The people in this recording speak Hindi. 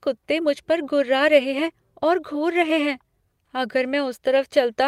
कुत्ते मुझ पर गुर्रा रहे हैं और घूर रहे हैं। अगर मैं उस तरफ चलता